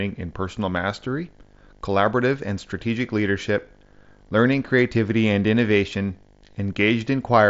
in personal mastery, collaborative and strategic leadership, learning creativity and innovation, engaged inquiry,